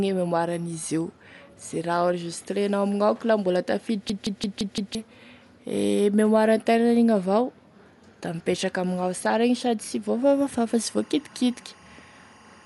gne mémoiran'izy io, ze raha enregistré anao amignao ka mbola tafiditra mémoire internan'igny avao da mipetraky amignao sara igny sady sy voafafafafa sy voakitikitiky,